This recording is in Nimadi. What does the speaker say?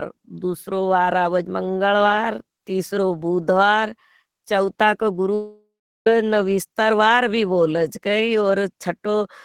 दूसरो वार आवज मंगलवार, तीसरो बूदवार, चवथा का गुरुवार बोलज। नविष्टरवार भी बोलज, खई और छटो